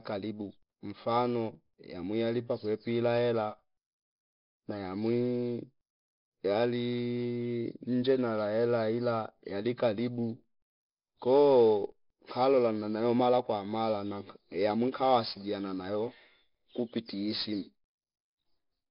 karibu mfano yamu yalipa kwepila ela naya mwi yalii nje na laela ila yali kalibu koo nkalola nnana yo mala kwa mala na nka yamwika wasilia nayo kupiti simu